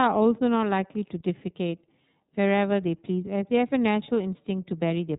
are also not likely to defecate wherever they please as they have a natural instinct to bury their